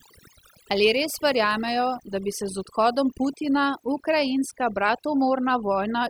Ali res verjamejo, da bi se z odhodom Putina ukrajinska bratomorna vojna